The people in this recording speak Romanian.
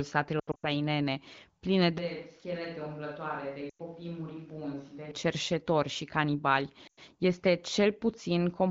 satelor ucrainene, pline de schelete umblătoare, de copii muribunzi, de cerșetori și canibali, este cel puțin